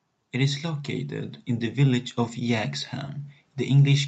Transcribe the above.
It is located in the village of Yaxham in the English